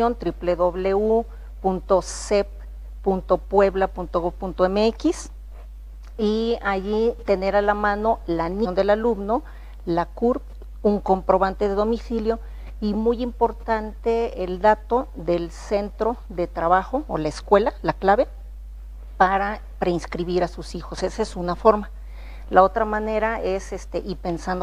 www.sep.puebla.gov.mx y allí tener a la mano la NIA, del alumno, la CURP, un comprobante de domicilio y muy importante el dato del centro de trabajo o la escuela, la clave, para preinscribir a sus hijos. Esa es una forma. La otra manera es, este, y pensando